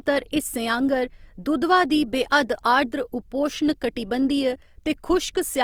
हिस्सें आंह्‌गर, दुधवा दी बेहद्द आर्द्र उपोष्ण कटिबंधीय ते खुश्क